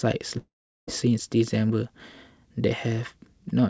sites since December that have